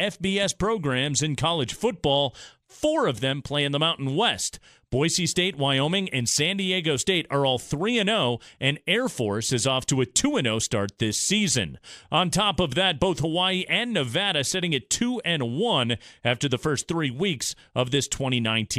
FBS programs in college football. Four of them play in the Mountain West. Boise State, Wyoming, and San Diego State are all 3 0, and Air Force is off to a 2 0 start this season. On top of that, both Hawaii and Nevada sitting at 2 1 after the first three weeks of this 2019